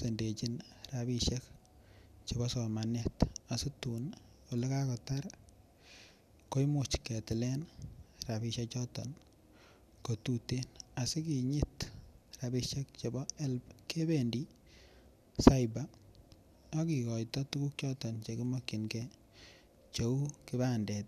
besendechin rabishek chebo somanet asitun ole kakotar ketilen rabishek choton ko tuten asi kinyit rabishek rabishek chebo HELB kebendii Cyber ak kigoito tuguk choton che kimokyin gee che uu kibandet